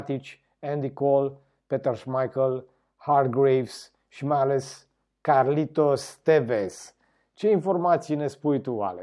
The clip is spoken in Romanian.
emblematici, Andy Cole, Peter Schmeichel, Hargraves și mai ales Carlitos Tevez. Ce informații ne spui tu, Alex?